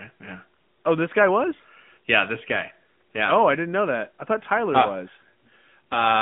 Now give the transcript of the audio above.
right? Yeah. Oh, this guy was. Yeah, this guy. Yeah. Oh, I didn't know that. I thought Tyler uh, was.